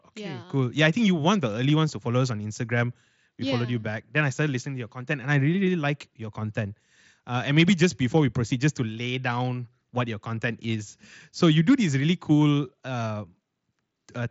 okay, yeah. cool. Yeah, I think you won the early ones to follow us on Instagram. We yeah. followed you back. Then I started listening to your content, and I really, really like your content. Uh, and maybe just before we proceed, just to lay down what your content is. So you do these really cool. Uh, uh,